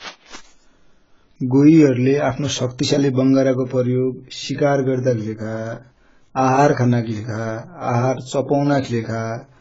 गोहिहरु ले आफ्नो सक्तिसालि बङ्गारा को प्रयोग सिकार गर्दा कि लेखा, आहार खानकि लेखा, आहार चपौनाकि लेखा,